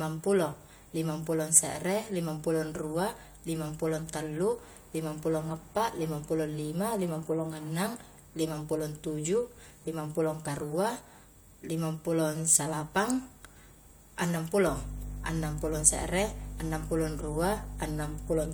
limang pulo, limang pulo se're, limang pulo rua, limang pulo tallu, limang pulo appa, limang pulo lima, limang pulo annang, limang pulo tuju, limang pulo karua, limang pulo salapang, annang pulo, annang pulo se're, annang pulo rua, annang pulo